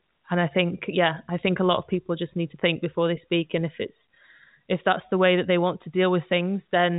and i think yeah i think a lot of people just need to think before they speak and if it's if that's the way that they want to deal with things then